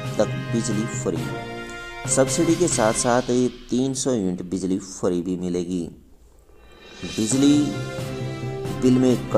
तक बिजली free subsidy के साथ साथ 300 यूनिट बिजली फ्री भी मिलेगी बिजली बिल में